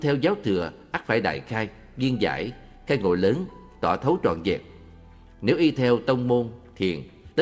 theo giáo thừa, ắt phải đại khai, viên giải, cái ngồi lớn tỏa thấu tròn vẹn. Nếu y theo tông môn thiền